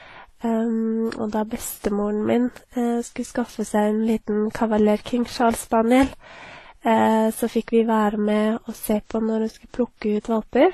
Og da bestemoren min skulle skaffe seg en liten Cavalier King Charles Spaniel så fikk vi være med å se på når hun skulle plukke ut valper.